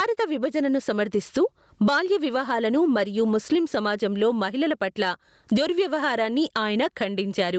భారత విభజనను సమర్థిస్తూ, బాల్య వివాహాలను మరియు ముస్లిం సమాజంలో మహిళల పట్ల దుర్వ్యవహారాన్నీ ఆయన ఖండించారు.